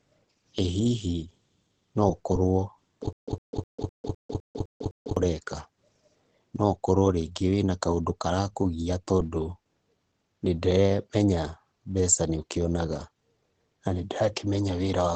ĩhihi no ũkorwo ũreka? No ũkorwo rĩngĩ wĩnakaũndũ karakũgia tondũ nĩndemenya mbeca nĩũkĩonaga, na nĩ ndakĩmenya wĩra